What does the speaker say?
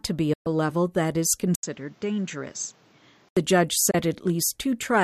to be a level that is considered dangerous. The judge said at least two